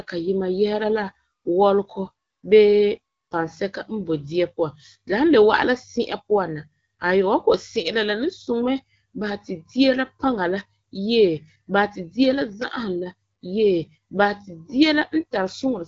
kayima yehera la wɔlukɔ bee pansɛka n boi dia la puan. La han le wa'a la sɛ'a puan na aayi hu kɔ'ɔm sɛ'ɛra la ni suŋɛ mɛ bahɛ ti dia la paŋa la yɛɛ, bahɛ ti dia la zahum la yɛɛ, bahɛ ti dia la n tari suŋerɛ